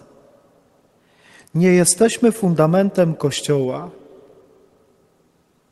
Nie jesteśmy fundamentem Kościoła,